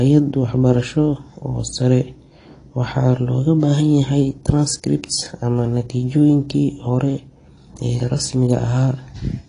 hay’ad waxbarasho oo sare, waxaa looga baahan yahay transcripts ama natiijooyinkii hore.